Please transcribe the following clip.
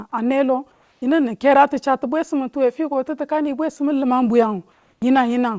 nelo yinu ni kerati chabtu bwesimu we fiko titi ka ni bwesimu limang bwiyang yinang yinang